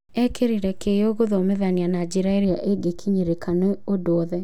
Ekĩrĩire kĩyo gũthomethania na njĩra ĩrĩa ĩngĩkinyĩrĩka nĩ ũndũ othe.